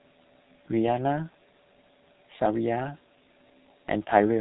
Rhianna Sariah and Tyrell